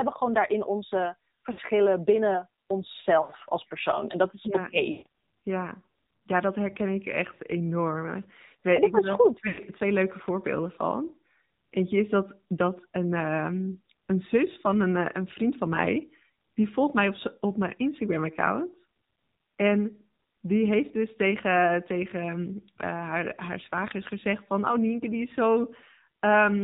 hebben gewoon daarin onze verschillen binnen onszelf als persoon. En dat is oké. Ja, ja, dat herken ik echt enorm. dat is ik goed. Twee, twee leuke voorbeelden van. Eentje is dat, dat een, ehm, een zus van een, eh, een vriend van mij, die volgt mij op, op mijn Instagram-account. En die heeft dus tegen, tegen ehm, eh, haar, haar zwagers gezegd van... Oh, Nienke, die is zo ehm,